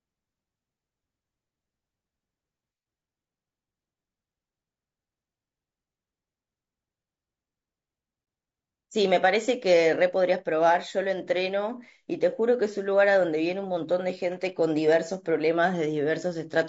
Sí, me parece que re podrías probar, yo lo entreno y te juro que es un lugar a donde viene un montón de gente con diversos problemas de diversos estratos